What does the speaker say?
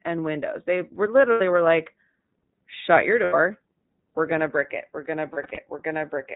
and windows. They were literally were like, shut your door. We're gonna brick it. We're gonna brick it. We're gonna brick it.